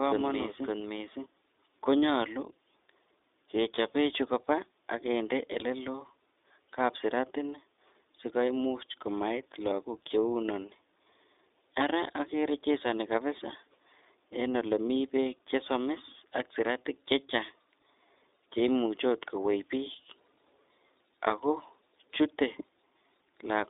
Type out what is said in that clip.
komonut kot mising konyolu kechob bechu koba ak kinde eleloo kapsirat inii sikoimuch komait lokok cheuu inonii, araa okere chesoni kabisaa en olemii beek chesomis ak siratik chechang cheimuche okot kowech biik ak ko chutee